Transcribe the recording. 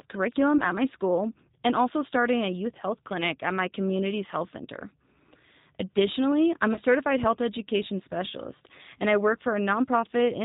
curriculum at my school and also starting a youth health clinic at my community's health center. Additionally, I'm certified health education specialist, and I work for a nonprofit in